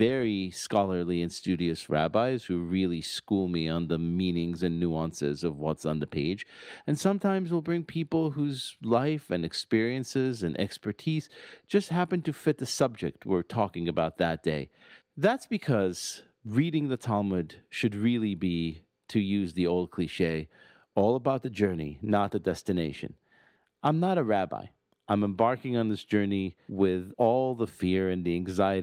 very scholarly and studious rabbis who really school me on the meanings and nuances of what's on the page. And sometimes we'll bring people whose life and experiences and expertise just happen to fit the subject we're talking about that day. That's because reading the Talmud should really be, to use the old cliche, all about the journey, not the destination. I'm not a rabbi. I'm embarking on this journey with all the fear and the anxiety